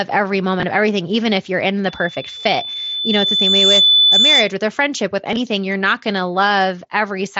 every moment of everything, even if you're in the perfect fit. You know, it's the same way with a marriage, with a friendship, with anything. You're not going to love every